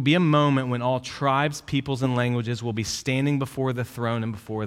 be a moment when all tribes, peoples, and languages will be standing before the throne and before